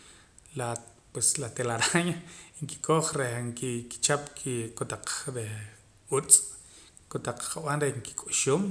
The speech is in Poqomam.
la pues telaraña nkikoj reh nkichap kikotaq reh utz' kotaq qa'b'eh reh nkik'uxum